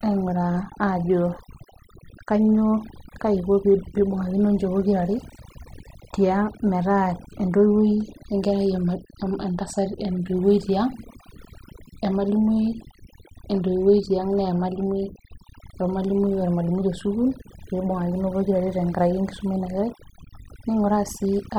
aing'uraa Ajo kaiko pee eibungakino ninche pookira are tinga metaa entoyiwuoi emalimui tiang naa omalimui tee ormalimui tee sukuul pee eibungakino pokira are tenkaraki enkisuma eina kerai ninguraa sii